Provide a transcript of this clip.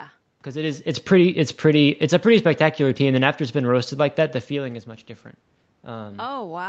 because it is it's pretty it's pretty it's a pretty spectacular tea and then after it's been roasted like that the feeling is much different um, oh wow